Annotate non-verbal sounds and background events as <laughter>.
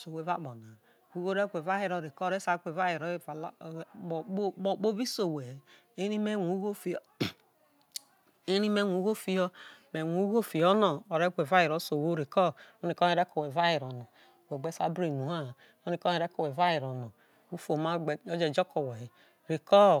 se owho evao akpona na, ugho re gwa evawero reko o re sa gwa eva la va kpo kpobi se owhe he eri me rue ugho fiho <hesitation> eri me rue ugho fiho me rue ugho fiho no ore gwa evawere se owho reko ore ke owe evawero no whe gbe sai bru enaha aroniko ore ko owhe evawero no ufuoma je jo ke owhe he. Reko